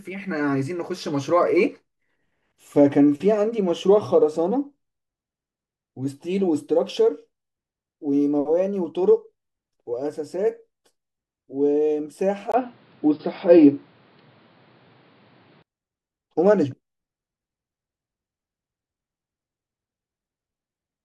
فيه احنا عايزين نخش مشروع ايه فكان في عندي مشروع خرسانه وستيل وستراكشر ومواني وطرق واساسات ومساحة وصحية ومانجمنت